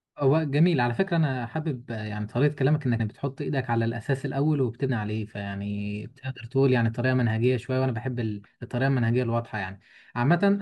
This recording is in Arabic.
هو جميل على فكرة أنا حابب آه، يعني طريقة كلامك إنك يعني بتحط إيدك على الأساس الأول وبتبني عليه فيعني تقدر تقول يعني طريقة منهجية شوية وأنا بحب ال- الطريقة المنهجية الواضحة يعني عامة